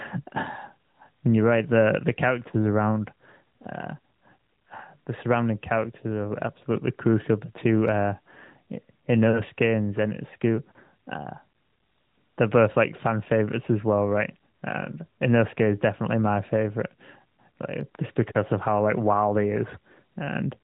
And you're right. The the characters around, uh, the surrounding characters are absolutely crucial. The two uh, Inosuke and Zenitsu, uh, they're both like fan favorites as well, right? And Inosuke is definitely my favorite, like just because of how like wild he is and